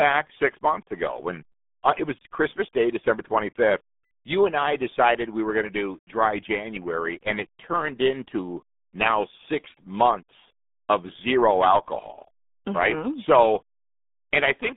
back six months ago when uh, it was Christmas Day, December twenty fifth. You and I decided we were going to do dry January, and it turned into now six months of zero alcohol, mm-hmm. right? So, and I think